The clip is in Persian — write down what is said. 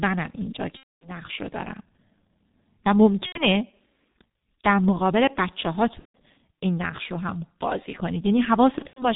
منم اینجا که نقش رو دارم و ممکنه در مقابل بچه هاتون این نقش رو هم بازی کنید یعنی حواستون